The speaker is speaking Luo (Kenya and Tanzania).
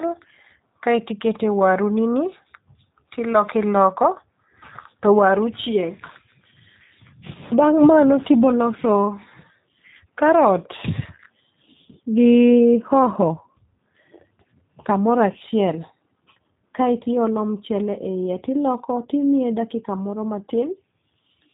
kaeti kete waru ni ni tiloko iloko to waru chiek . Bang' mano tibo loso karot gi hoho kamorachiel kaeti olo mchele e iye tiloko timiye dakika moro matin